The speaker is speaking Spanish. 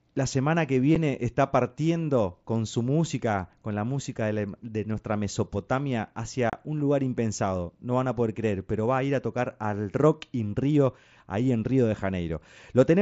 La semana que viene está partiendo con su música, con la música de, nuestra Mesopotamia, hacia un lugar impensado. No van a poder creer, pero va a ir a tocar al Rock in Río, ahí en Río de Janeiro. Lo